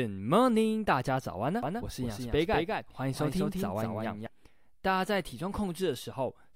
Good morning，大家早安呢！我是营养师杯盖，欢迎收听早安营养。大家在体重控制的时候，